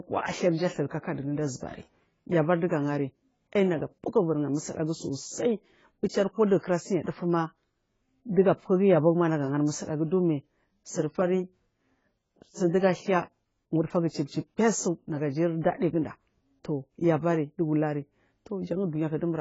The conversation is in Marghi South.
makuranta azubari abari dugu angari ainagu puku ivuriga musdagu sosai mbechin dugu pukuguyi kura siya fufuma nagu gari musdagu gadubari sudugu athai surfarinduki wudukgu chepechip pisu nagu jiridadigunda toh yabari dugu ubri yaban duniyaku dumurwa